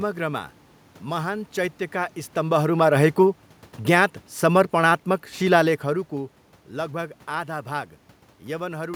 समग्रमा, महान् चैत्यका स्तम्भहरूमा रहेको ज्ञात समर्पणात्मक शिलालेखहरूको लगभग आधा भाग यवनहरूले